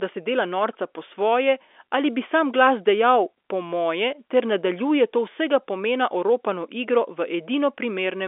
da se dela norca po svoje, ali, bi sam glas dejal, po moje, ter nadaljuje to vsega pomena oropano igro v edino primernem